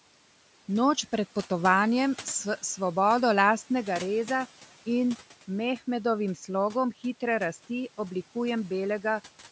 Noč pred potovanjem s svobodo lastnega reza in Mehmedovim slogom hitre rasti oblikujem belega